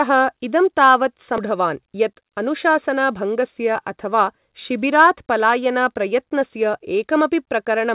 सः इदं तावत् निरूढवान् यत् अनुशासन भङ्गस्य अथवा शिबिरात् पलायन प्रयत्नस्य एकमपि प्रकरणं